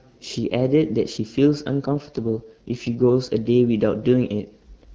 she added that she feels uncomfortable if she goes A day without doing IT